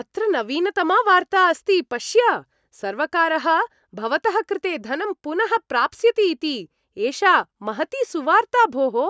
अत्र नवीनतमा वार्ता अस्ति पश्य, सर्वकारः भवतः कृते धनं पुनः प्राप्स्यति इति, एषा महती सुवार्ता भोः।